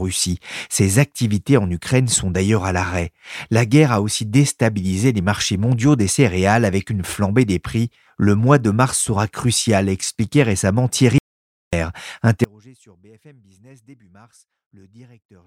Russie. Ses activités en Ukraine sont d'ailleurs à l'arrêt. La guerre a aussi déstabilisé les marchés mondiaux des céréales avec une flambée des prix. Le mois de mars sera crucial, expliquait récemment Thierry Blandinière. Interrogé sur BFM Business début mars, le directeur